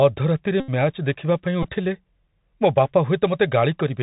ଅଧରାତିରେ match ଦେଖିବା ପାଇଁ ଉଠିଲେ, ମୋ ବାପା ହୁଏତ ମତେ ଗାଳି କରିବେ ।